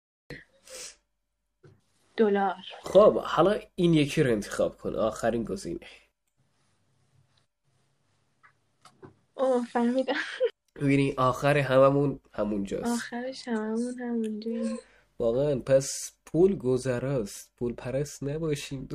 دلار خب حالا این یکی رو انتخاب کن آخرین گزینه اوه فهمیدم ببینی آخر هممون همونجاست آخرش هممون همونجاست واقعا پس پول گذراست پول پرست نباشیم